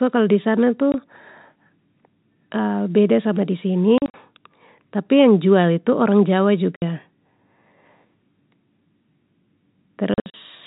kalo disana tu beda sama disini tapi yang jual itu orang jawa juga. Terus.